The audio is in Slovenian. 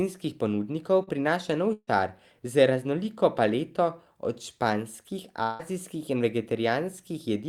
gostinskih ponudnikov prinaša nov čar z raznoliko paleto od španskih, azijskih in vegetarijanskih jedi